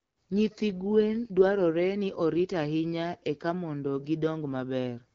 Nyithi gwen dwarore ni orit ahinya eka mondo gidong maber.